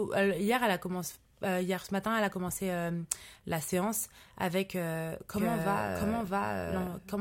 hier, elle a commencé. Euh, hier, ce matin, elle a commencé euh, la séance avec comment va comment